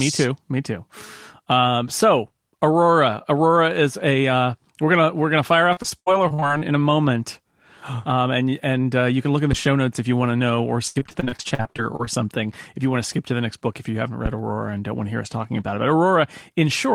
Me too. Me too. Um, so Aurora, Aurora is a. Uh, we're gonna we're gonna fire off the spoiler horn in a moment. Um, and and uh, you can look in the show notes if you want to know, or skip to the next chapter or something if you want to skip to the next book if you haven't read Aurora and don't want to hear us talking about it. But Aurora, in short,